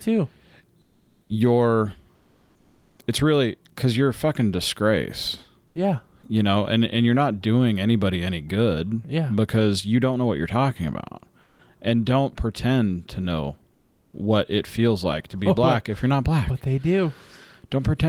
too. Your, it's really because you're a fucking disgrace. Yeah. You know, and and you're not doing anybody any good. Yeah. Because you don't know what you're talking about, and don't pretend to know what it feels like to be oh, black if you're not black. But they do. Don't pretend